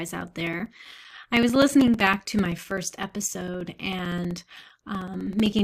out there. I was listening back to my first episode and um, making